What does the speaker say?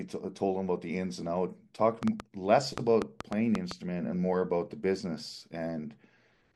t told them about the ins and out. Talked m- less about playing the instrument and more about the business, and